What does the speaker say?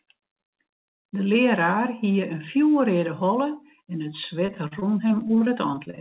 De learaar hie in fjoerreade holle en it swit rûn him oer it antlit.